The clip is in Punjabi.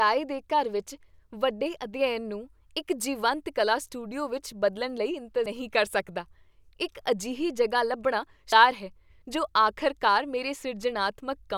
ਕਿਰਾਏ ਦੇ ਘਰ ਵਿੱਚ ਵੱਡੇ ਅਧਿਐਨ ਨੂੰ ਇੱਕ ਜੀਵੰਤ ਕਲਾ ਸਟੂਡੀਓ ਵਿੱਚ ਬਦਲਣ ਲਈ ਇੰਤਜ਼ਾਰ ਨਹੀਂ ਕਰ ਸਕਦਾ। ਇੱਕ ਅਜਿਹੀ ਜਗ੍ਹਾ ਲੱਭਣਾ ਸ਼ਾਨਦਾਰ ਹੈ ਜੋ ਆਖ਼ਰਕਾਰ ਮੇਰੇ ਸਿਰਜਣਾਤਮਕ